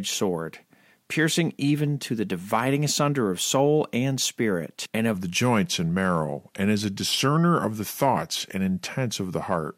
edged sword, piercing even to the dividing asunder of soul and spirit, and of the joints and marrow, and is a discerner of the thoughts and intents of the heart.